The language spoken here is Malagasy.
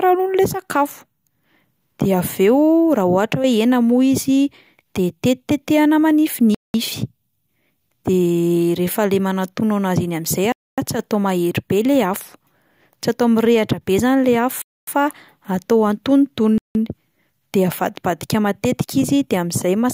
alohany le sakafo, de avy eo raha ohatra hoe hena moa izy de tetitetehana manifinify, de rehefa le manatono anazy iny amin'izay a tsy atao mahery be le afo, tsy atao mirehatra be zany le afo fa atao antonontonony, de avadibadika matetika izy de amin'izay